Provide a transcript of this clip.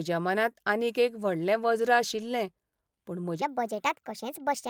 म्हज्या मनांत आनीक एक व्हडलें वज्र आशिल्लें, पूण म्हज्या बजेटांत कशेंच बसचेंना